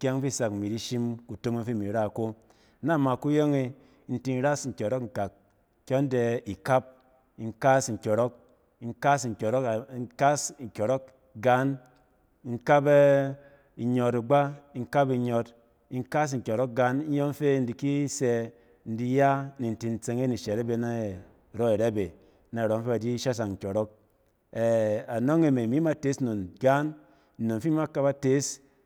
Ikyɛng ↄng fi sak imi di shim kutomong ↄng fi mi ra ko. Na ma kuyↄng e, in tin ras nkyↄrↄk in kak kyↄn de ikap. In kas nkyↄrↄk, in kas nkyↄrↄk in kas nkyↄrↄk gaan. In kap ɛ-inyↄr igba, in yↄng fi in di ki sɛ in di ya ni in tin tseng e ni ishɛrɛp e narↄɛ irɛp e narↄng fɛ ba di shashang nkyↄrↄk. ɛ-anↄng e me imi matees nnon gaan nnon fi mi ma kaba tees